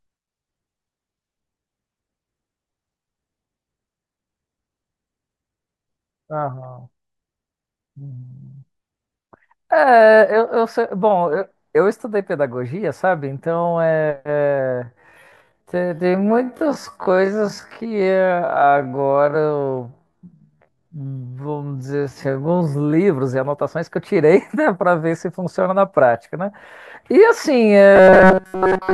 aham. Uhum. É, eu, eu sei- bom, eu, eu estudei pedagogia, sabe? Então, é, tem, tem muitas coisas que é, agora, eu- vamos dizer assim, alguns livros e anotações que eu tirei, né, para ver se funciona na prática, né? E assim, é, tem muita coisa que eu acredito que você vá